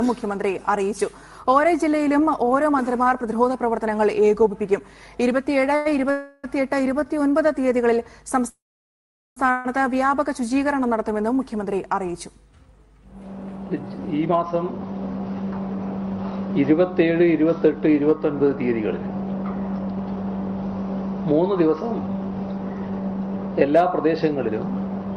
മുഖ്യമന്ത്രി അറിയിച്ചു ഓരോ ജില്ലയിലും ഓരോ മന്ത്രിമാർ പ്രതിരോധ പ്രവർത്തനങ്ങൾ ഏകോപിപ്പിക്കും ഇരുപത്തിയേഴ് ഇരുപത്തിയെട്ട് ഇരുപത്തിയൊൻപത് തീയതികളിൽ സംസ്ഥാനത്ത് വ്യാപക ശുചീകരണം നടത്തുമെന്നും മുഖ്യമന്ത്രി അറിയിച്ചു ഈ മാസം ഇരുപത്തിയേഴ് ഇരുപത്തെട്ട് ഇരുപത്തൊൻപത് തീയതികളിൽ മൂന്ന് ദിവസം എല്ലാ പ്രദേശങ്ങളിലും